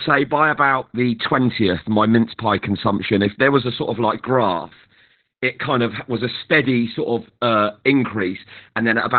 say by about the 20th, my mince pie consumption, if there was a sort of like graph, it kind of was a steady sort of uh, increase. And then at about